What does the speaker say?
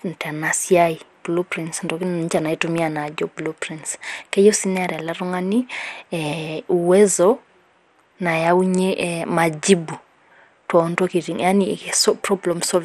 tena siai. lkeuieu sii neeta ele tungani